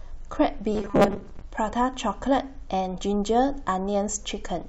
Crab Bee Hoon Prata Chocolate and Ginger Onions Chicken